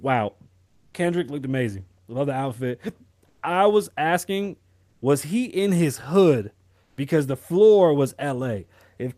wow, Kendrick looked amazing. Love the outfit. I was asking, was he in his hood? Because the floor was LA. If